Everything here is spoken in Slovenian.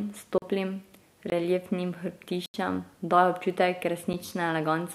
s toplim, reliefnim hrbtiščem daje občutek resnične elegance